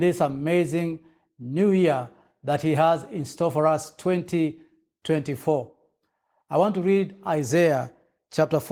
this amazing new year that He has in store for us 2024. I want to read Isaiah chapter